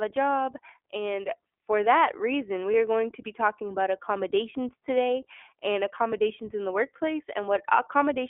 a job, and for that reason, we are going to be talking about accommodations today and accommodations in the workplace and what accommodations